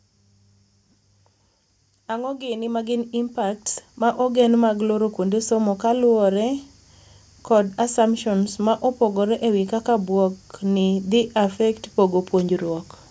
Ang'o gini ma gin impacts ma ogen mag looro kuonde somo kaluore kod assumptions ma opogore ewii kaka bwok ni dhii affect pogo puonjruok.